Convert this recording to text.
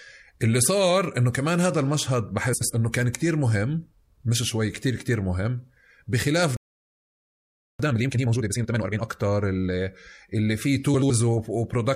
اللي صار انه كمان هذا المشهد بحس انه كان كتير مهم مش شوي كتير كتير مهم بخلاف دام اللي يمكن هي موجوده بسنين ال 48 اكثر اللي, اللي فيه تولز وبرودكشن